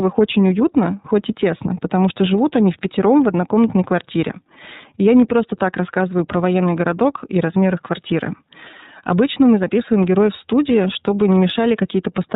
очень уютно, хоть и тесно, потому что живут они в пятером в однокомнатной квартире. И я не просто так рассказываю про военный городок и размер их квартиры. Обычно мы записываем героев в студии, чтобы не мешали какие-то